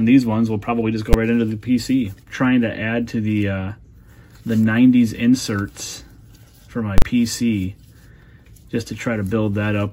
these ones will probably just go right into the PC. Trying to add to the uh, the 90s inserts for my PC just to try to build that up